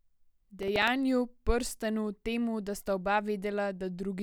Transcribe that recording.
Dejanju, prstanu, temu, da sta oba vedela, da drugi